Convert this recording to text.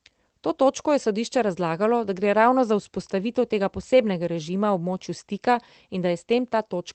To točko je sodišče razlagalo, da gre ravno za vzpostavitev tega posebnega režima v območju stika in da je s tem ta točka